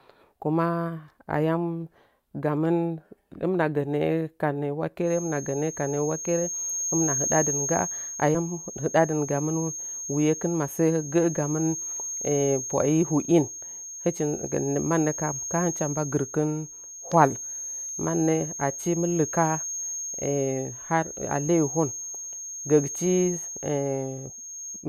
kuma ayam gamɨn hɨmɨna gə nəə kanə'ə wakkere hɨmɨna gə nə kanə wakkere hɨmɨna hiɗadɨn ngga ayam hiɗadɨngamɨn wuyenkin masə gəgamɨn pwai hu'in bɨchim mannə kam kahɨcha mba gɨrkɨn hwai mannə achi mɨ lɨka han alayahon gəgɨch